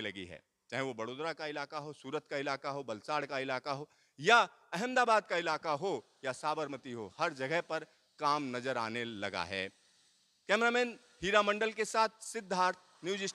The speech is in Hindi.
लगी है चाहे वो बड़ोदरा का इलाका हो सूरत का इलाका हो बलसाड़ का इलाका हो या अहमदाबाद का इलाका हो या साबरमती हो हर जगह पर काम नजर आने लगा है कैमरामैन हीरा मंडल के साथ सिद्धार्थ न्यूज